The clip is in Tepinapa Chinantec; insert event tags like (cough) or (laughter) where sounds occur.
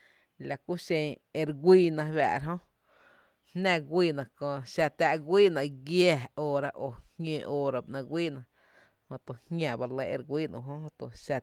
La kú xen e guíína re fáá’ra jö, jná guiina kö (noise) xá táá’ e guiina giⱥⱥ óora o jñǿǿ óora ba ‘nɇɇ’ guíiná jötu jñá ba e re lɇ e re guíína jötö